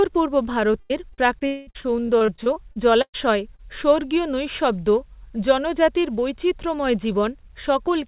পূর্ব ভারতের প্রাকৃতিক সৌন্দর্য্য, জলাশয়, স্বর্গীয় নৈঃশব্দ্য, জনজাতির বৈচিত্র্যময় জীবন, সকলকে